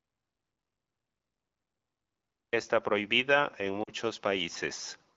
está prohibida en muchos países.